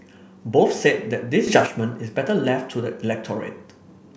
both said that this judgement is better left to the electorate